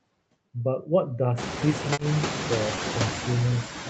but what does this means for consumers